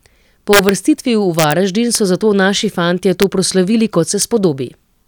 Po uvrstitvi v Varaždin so zato naši fantje to proslavili, kot se spodobi.